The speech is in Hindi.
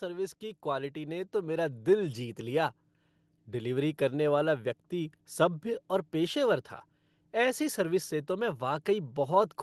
सर्विस की क्वालिटी ने तो मेरा दिल जीत लिया। डिलीवरी करने वाला व्यक्ति सभ्य और पेशेवर था, ऐसी सर्विस से तो मैं वाकई बहुत